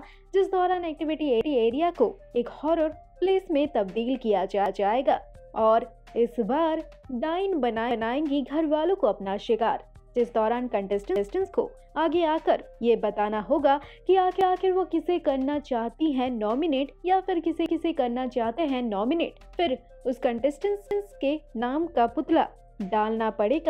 जिस दौरान activity area को एक हॉरर प्लेस में तब्दील किया जाएगा और इस बार डाइन बनाएंगी घर वालों को अपना शिकार जिस दौरान कंटेस्टेंट्स को आगे आकर ये बताना होगा कि आखिर वो किसे करना चाहती हैं नॉमिनेट या फिर किसे करना चाहते हैं नॉमिनेट फिर उस कंटेस्टेंट्स के नाम का पुतला डालना पड़ेगा